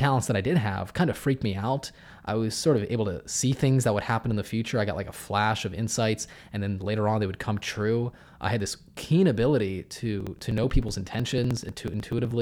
talents that I did have kind of freaked me out. I was sort of able to see things that would happen in the future. I got like a flash of insights, and then later on they would come true. I had this keen ability to to know people's intentions and to intuitively,